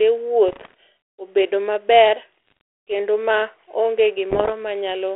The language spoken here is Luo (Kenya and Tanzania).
wuoth obedo maber kendo maonge gimoro manyalo